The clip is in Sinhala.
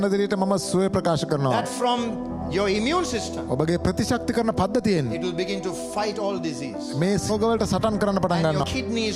පන්නදිරයට මම සුවය ප්‍රකාශ කරනවා that from your immune system ඔබගේ ප්‍රතිශක්ති කරන පද්ධතියෙන් it will begin to fight all disease මේ රෝගවලට සටන් කරන්න පටන් ගන්නවා kidneys